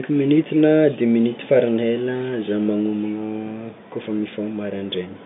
minute na dix minute farany hela zah magnomana kôfa mifoha maraindraigna.